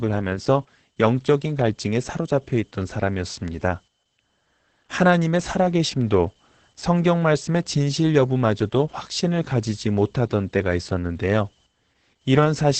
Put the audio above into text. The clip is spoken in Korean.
하면서 영적인 갈증에 사로잡혀 있던 사람이었습니다. 하나님의 살아계심도 성경 말씀의 진실 여부마저도 확신을 가지지 못하던 때가 있었는데요. 이런